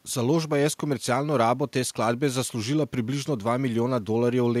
Založba je s komercialno rabo te skladbe zaslužila približno dva milijona dolarjev